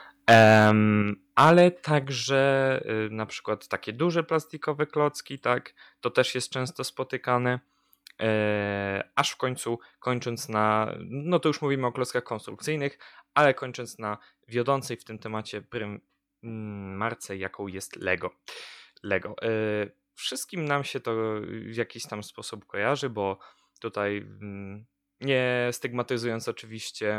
Ale także y, na przykład takie duże plastikowe klocki, tak, to też jest często spotykane. E, aż w końcu kończąc na, no to już mówimy o klockach konstrukcyjnych, ale kończąc na wiodącej w tym temacie prym, mm, marce, jaką jest Lego. Lego. Y, wszystkim nam się to w jakiś tam sposób kojarzy, bo tutaj mm, nie stygmatyzując oczywiście